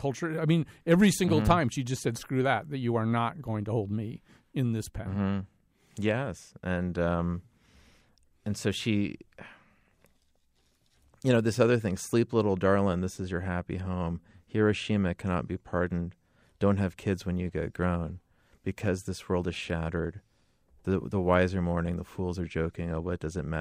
culture. I mean, every single -hmm. time she just said, "Screw that! That you are not going to hold me." In this pen." Mm-hmm. Yes, and um, and so she, you know, this other thing, sleep, little darling, this is your happy home. Hiroshima cannot be pardoned. Don't have kids when you get grown, because this world is shattered. The, the wise are mourning, the fools are joking. Oh, what does it